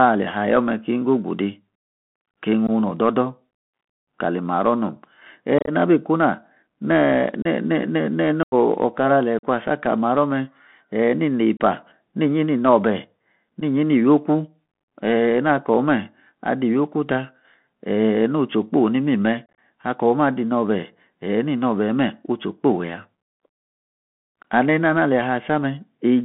aleyi ayoor me. oki wun ingo gu de’ kigung nor dor da kali maro nom. eyi na bi ku na. ne yi we ne nen'okara a leyi ikua tsa akli ma ro me. eei ni nei pa. winyi ui ino bahe. uinyi nii iwioku ee’ na’ ko me’ adi iwioka ta. neei utchi okpoi ni mi me akome adi nobahe. nu'utchi okpoiya. and ene'na ale yi asa me'.